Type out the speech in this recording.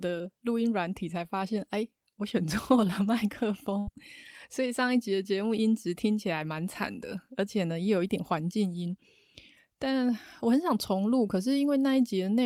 的录音软体才发现，哎，我选错了麦克风，所以上一集的节目音质听起来蛮惨的，而且呢，也有一点环境音。但我很想重录，可是因为那一集的内